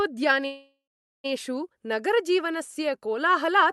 स्थानीयोद्यानेषु नगरजीवनस्य कोलाहलात्